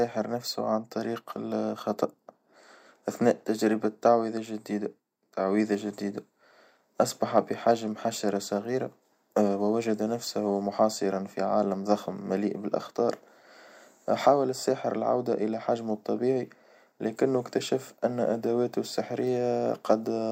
ساحر نفسه عن طريق الخطأ أثناء تجربة تعويذة جديدة تعويذة جديدة أصبح بحجم حشرة صغيرة، ووجد نفسه محاصرًا في عالم ضخم مليء بالأخطار، حاول الساحر العودة إلى حجمه الطبيعي لكنه اكتشف أن أدواته السحرية قد